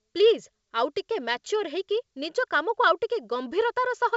please ଆଉଟିକେ mature ହେଇକି ନିଜ କାମକୁ ଆଉଟିକେ ଗମ୍ଭୀରତାର ସହ